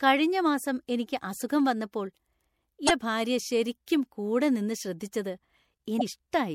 കഴിഞ്ഞ മാസം എനിക്ക് അസുഖം വന്നപ്പോൾ ഭാര്യ ശരിക്കും കൂടെ നിന്ന് ശ്രദ്ധിച്ചത് എനിക്കിഷ്ടായി.